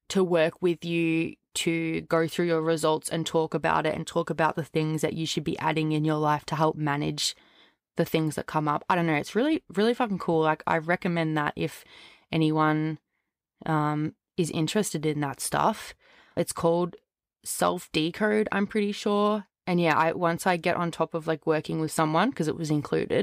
to work with you to go through your results and talk about it and talk about the things that you should be adding in your life to help manage the things that come up. I don't know. It's really, really fucking cool. Like, I recommend that if anyone um, is interested in that stuff. It's called Self Decode, I'm pretty sure. And yeah, I once I get on top of like working with someone because it was included,